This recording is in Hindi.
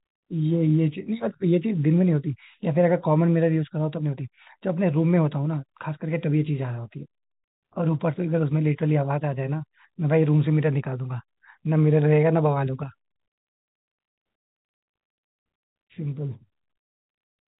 ये ये चीज नहीं मतलब ये चीज दिन में नहीं होती या फिर अगर कॉमन मिरर यूज कर रहा हो तब नहीं होती जब अपने रूम में होता हूँ ना खास करके तब ये चीज आ रहा होती है और ऊपर से अगर उसमें लिटरली आवाज आ जाए ना मैं भाई रूम से मिरर निकाल दूंगा ना मिरर रहेगा ना बवाल होगा सिंपल